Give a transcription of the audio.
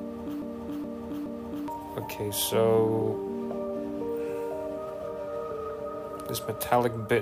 Okay, so this metallic bit